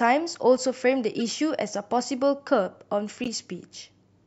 Times also framed the issue as a possible curb on free speech